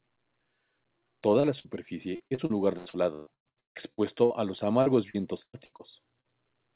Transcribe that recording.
Toda la superficie es un lugar desolado, expuesto a los amargos vientos árticos.